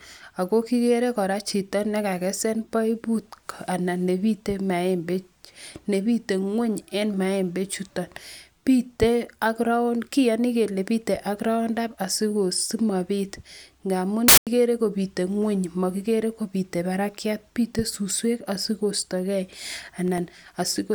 ak ko kikere chito nekakesen poiput anan nebite maembe, nebite ngweny en maembe chuton, bitee ak kiyoni kelee bitee ak roundtab simabiit amun kikere kobite ngweny mokikere kobite barakiat, bitee suswek asikosto kee anan